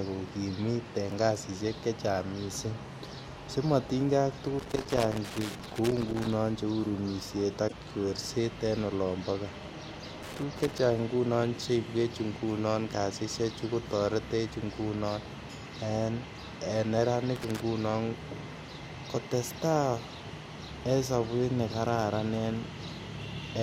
kogimiit en kasisiek chechaang' mising, simotingee ak tuguk chechang kouu ngunon, chorseet rumisheet en olombo gaa, biik chechang' ngunon cheitweech ngunon kasisiek chuu kotoretech ngunon en neraniik ngunon kotestaai en sobeet negararan en